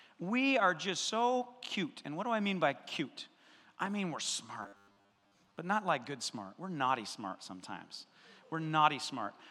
We are just so cute. And what do I mean by cute? I mean, we're smart, but not like good smart. We're naughty smart sometimes. We're naughty smart.